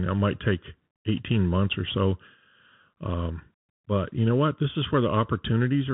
That might take 18 months or so. Um, but you know what? This is where the opportunities are